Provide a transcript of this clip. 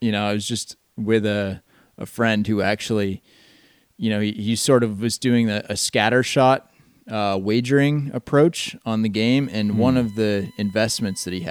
you know I was just with a a friend who actually, you know, he, he sort of was doing a, a scatter shot uh, wagering approach on the game, and mm. one of the investments that he